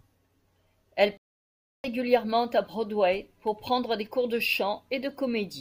Elle régulièrement à Broadway pour prendre des cours de chant et de comédie.